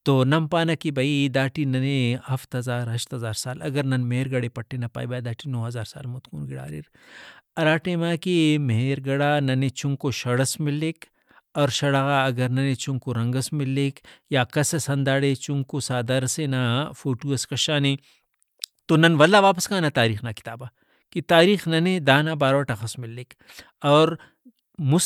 تو نن پانہ کہ بھئی داٹی ننے ہفت ہزار ہشت ہزار سال اگر نن مہر گڑھ پٹنہ پائے با داٹی نہہ ہزار سال مُتکنو گڑا اریر۔ ہراٹائما کہ مہر گڑھ آ ننے چُنکو شڑ ئس ملیک اور شڑہ غا اگر ننے چُنکو رنگ ئس ملیک یا کسس ہنداڑے چُنکو سادار ئسے نا فوٹو ئس کشانے تو نن ولدا واپس کانہ تاریخ نا کتابا کہ تاریخ ننے دا نا باروٹ ہخس ملیک اور مُست